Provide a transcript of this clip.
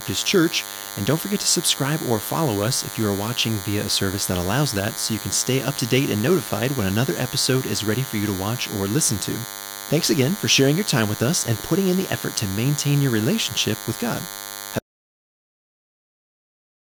Baptist Church, and don't forget to subscribe or follow us if you are watching via a service that allows that so you can stay up to date and notified when another episode is ready for you to watch or listen to. Thanks again for sharing your time with us and putting in the effort to maintain your relationship with God. Have